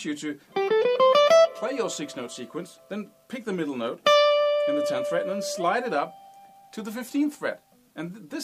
you to play your six note sequence, then pick the middle note in the 10th fret and then slide it up to the 15th fret. And th this